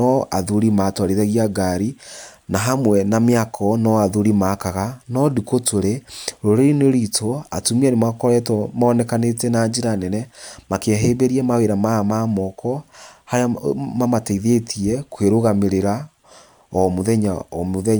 no athuri matwarithagia ngari, na hamwe na mĩako, no athuri makaga, no ndukũ tũrĩ, rũrĩrĩ - inĩ rwitũ atumia nĩ makoretwo monekanĩte na njĩra nene, makĩhĩmbĩria mawĩra maya ma moko, harĩa ma mateithĩtie kwĩrũgamĩrĩra o mothenya o mothenya